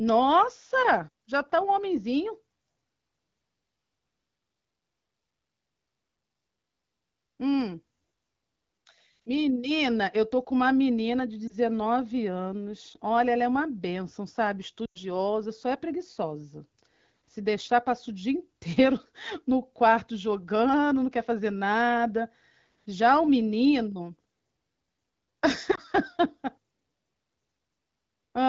Nossa! Já tá um homenzinho? Hum. Menina, eu tô com uma menina de 19 anos. Olha, ela é uma bênção, sabe? Estudiosa, só é preguiçosa. Se deixar, passa o dia inteiro no quarto jogando, não quer fazer nada. Já o menino,